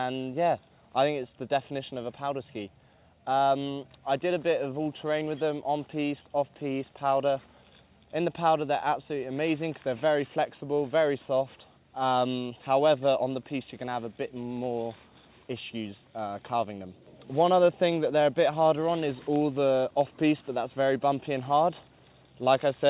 And yeah, I think it's the definition of a powder ski. Um, I did a bit of all terrain with them, on piste, off piste, powder. In the powder, they're absolutely amazing because they're very flexible, very soft. Um, however, on the piste, you're gonna have a bit more issues uh, carving them. One other thing that they're a bit harder on is all the off piste, but that's very bumpy and hard. Like I said,